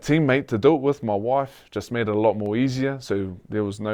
teammate to do it with, my wife, just made it a lot more easier. So there was no